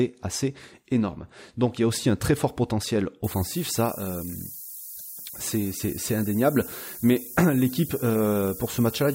assez énorme. Donc il y a aussi un très fort potentiel offensif, ça... Euh, c'est indéniable. Mais l'équipe, euh, pour ce match-là, il